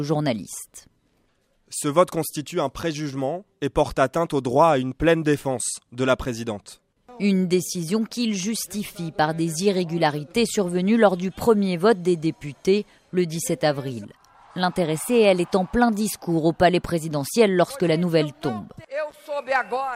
journalistes. Ce vote constitue un préjugement et porte atteinte au droit à une pleine défense de la présidente. Une décision qu'il justifie par des irrégularités survenues lors du premier vote des députés le 17 avril. L'intéressée, elle, est en plein discours au palais présidentiel lorsque la nouvelle tombe.